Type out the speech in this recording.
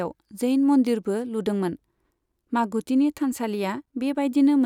जैन मन्दिरबो लुदोंमोन, मागुटीनि थानसालिया बेबायदिनो